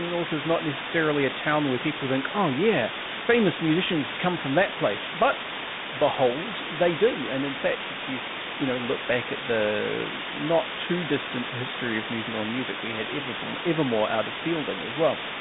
North is not necessarily a town where people think, oh, yeah, famous musicians come from that place. But behold, they do. And in fact, if you, you know, look back at the not too distant history of New Zealand music, we had Evermore, Evermore out of Feilding as well.